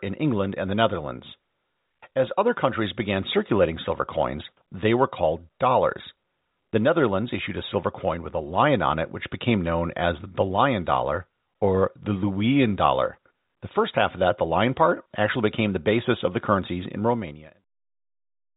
in England and the Netherlands. As other countries began circulating silver coins, they were called dollars, the Netherlands issued a silver coin with a lion on it, which became known as the lion dollar or the leeuwendaalder. The first half of that, the lion part, actually became the basis of the currencies in Romania and Bulgaria, the